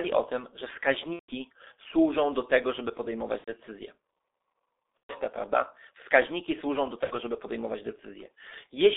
o tym, że wskaźniki służą do tego, żeby podejmować decyzje. Proste, prawda? Wskaźniki służą do tego, żeby podejmować decyzje. Jeśli